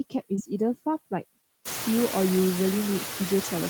cap is either tough like steel or you really need physiotherapy